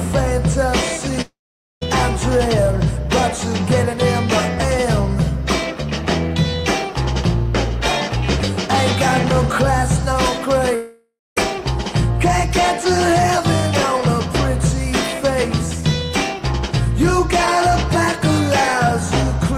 fantasy but you're getting in the end. Ain't got no class, no grace. Can't get to